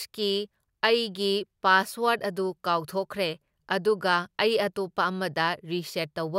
ꯑꯩꯒꯤ ꯄꯥꯁꯋꯥꯔꯗ ꯑꯗꯨ ꯀꯥꯎꯊꯣꯛꯈ꯭ꯔꯦ, ꯑꯗꯨꯒ ꯑꯩ ꯑꯇꯣꯞꯄ ꯑꯃꯗ ꯔꯤꯁꯦꯠ ꯇꯧꯕ